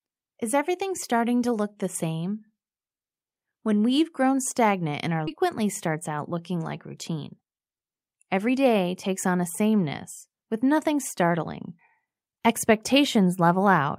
Is everything starting to look the same? When we've grown stagnant in our frequently starts out looking like routine. Every day takes on a sameness, with nothing startling. Expectations level out.